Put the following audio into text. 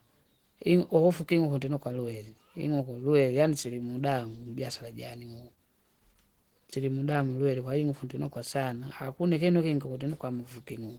i- uhofu kingi ukundi ndikalwere ing'uku lwere yaani silimudamu ibyasala jani muu, silimudamu ulwere kwahiyo ufundinuka sana akuna ikundu iki ngunuka mufikeng'u.